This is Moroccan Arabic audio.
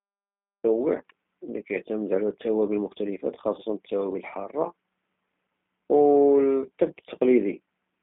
المتنوع لي كيعتمد على التوابل -خاصة الحارة- والطب التقليدي